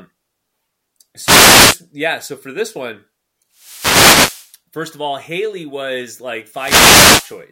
so this, yeah, so for this one, first of all, Hailee was like Feige's top choice.